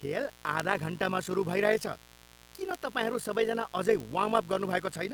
खेल आधा घन्टामा सुरु भइरहेछ। किन तपाईँहरू सबैजना अझै वार्म अप गर्नुभएको छैन?